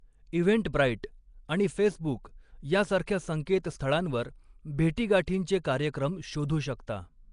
Eventbrite आणि Facebook यासारख्या संकेतस्थळांवर भेटीगाठींचे कार्यक्रम शोधू शकता.